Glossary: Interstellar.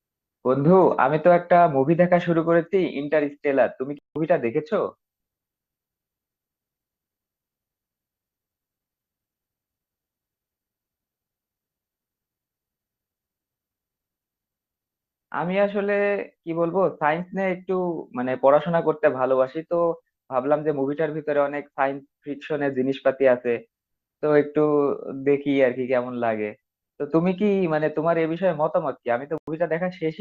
বন্ধু আমি তো একটা মুভি দেখা শুরু করেছি ইন্টারস্টেলার তুমি মুভিটা দেখেছো আমি আসলে কি বলবো সায়েন্স নিয়ে একটু মানে পড়াশোনা করতে ভালোবাসি তো ভাবলাম যে মুভিটার ভিতরে অনেক সায়েন্স ফিকশনের জিনিসপাতি আছে তো একটু দেখি আর কি কেমন লাগে তো তুমি কি মানে তোমার এ বিষয়ে মতামত কি আমি তো মুভিটা দেখা শেষই